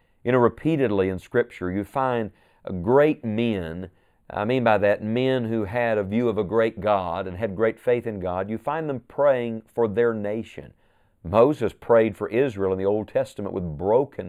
You know, repeatedly in Scripture, you find great men. I mean by that, men who had a view of a great God and had great faith in God. You find them praying for their nation. Moses prayed for Israel in the Old Testament with brokenness.